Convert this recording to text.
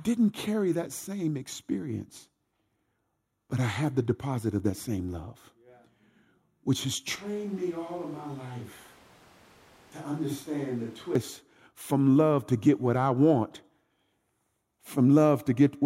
didn't carry that same experience, but I have the deposit of that same love, which has trained me all of my life to understand the twist from love to get what I want, from love to get